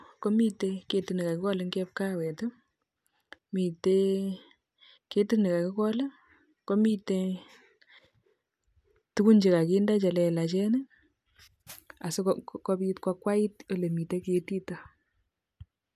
komitei ketit ne kakigol eng' chepkawet. Mitei ketit ne kakigol, komitei tugun che kakinde che lelachen, asikobit koakwait ole mitei ketitok